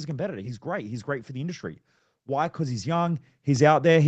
as a competitor. He's great. He's great for the industry. Why? Because he's young, he's out there, he